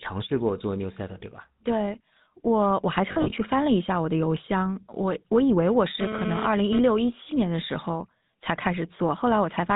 尝试过做 newsletter，对吧？对，我我还特意去翻了一下我的邮箱，我我以为我是可能二零一六一七年的时候才开始做，后来我才发